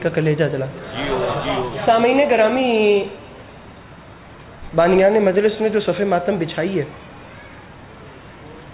का कलेजा जला सामीन ग्रामी बानिया ने मजलिस ने जो सफ़े मातम बिछाई है